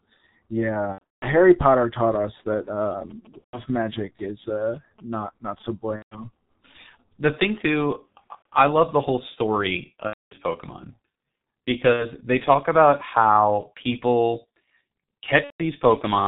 Yeah, and Harry Potter taught us that um, love magic is uh, not not so bueno. The thing too, I love the whole story of Pokemon because they talk about how people catch these Pokemon